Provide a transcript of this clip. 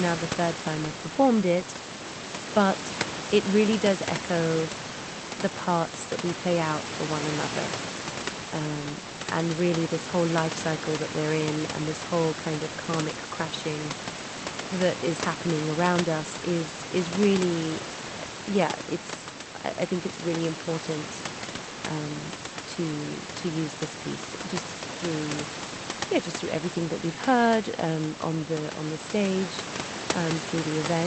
now the third time I've performed it. But it really does echo the parts that we play out for one another. Um, and really this whole life cycle that we're in and this whole kind of karmic crashing that is happening around us is is really yeah it's i, I think it's really important um, to to use this piece just through yeah just through everything that we've heard um, on the on the stage um, through the event,